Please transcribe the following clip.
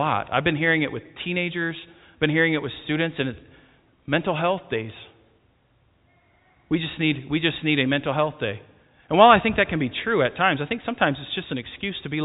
lot. I've been hearing it with teenagers, I've been hearing it with students, and it's mental health days. We just, need, we just need a mental health day. And while I think that can be true at times, I think sometimes it's just an excuse to be